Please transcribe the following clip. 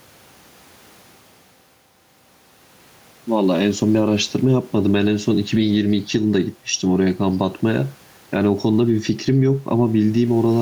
Valla en son bir araştırma yapmadım. Ben en son 2022 yılında gitmiştim oraya kamp atmaya. Yani o konuda bir fikrim yok ama bildiğim